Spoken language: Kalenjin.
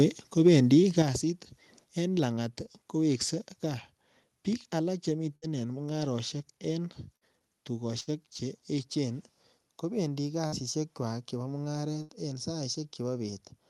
kobendi kasit, en langat kowekse kaa. Biik alak che miten en mungarosiek en tugosiek che eechen kobendi kasisiekywak chebo mungaret en saisiek chebo bet